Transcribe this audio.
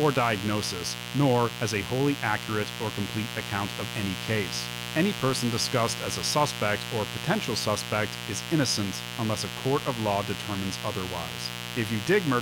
or diagnosis, nor as a wholly accurate or complete account of any case. Any person discussed as a suspect or potential suspect is innocent unless a court of law determines otherwise. If you dig Murder